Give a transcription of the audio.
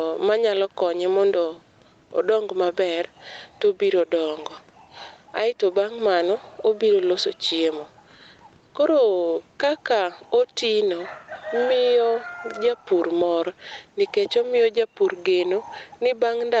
manyalo konye mondo odong maber to obiro dongo. Aeto bang' mano obiro loso chiemo. Koro kaka otino miyo japur mor nikech omiyo japur geno ni bang'